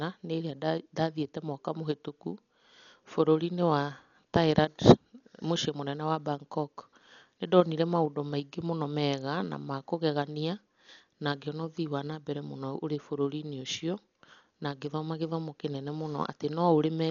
nĩ ĩrĩa ndathiĩte mwaka mũhetũku bũrũri-inĩ wa Thailand, mũciĩ mũnene wa Bangkok, nĩ ndonire maũndũ maingĩ mũno mega na makũgegania na ngĩona ũthii wa na mbere ũrĩ bũrũri-inĩ ũcio na ngĩthoma, gĩthomo kĩnene mũno atĩ no ũrĩme